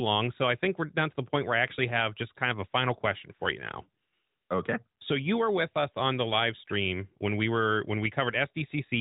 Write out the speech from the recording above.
long, so I think we're down to the point where I actually have just kind of a final question for you now. Okay. So you were with us on the live stream when we were when we covered SDCC